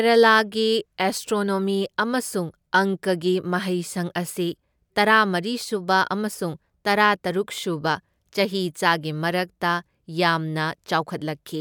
ꯀꯦꯔꯥꯂꯥ ꯒꯤ ꯑꯦꯁꯇ꯭ꯔꯣꯅꯣꯃꯤ ꯑꯃꯁꯨꯡ ꯑꯪꯀꯒꯤ ꯃꯍꯩꯁꯪ ꯑꯁꯤ ꯇꯔꯥꯃꯔꯤꯁꯨꯕ ꯑꯃꯁꯨꯡ ꯇꯔꯥꯇꯔꯨꯛꯁꯨꯕ ꯆꯍꯤꯆꯥꯒꯤ ꯃꯔꯛꯇ ꯌꯥꯝꯅ ꯆꯥꯎꯈꯠꯂꯛꯈꯤ꯫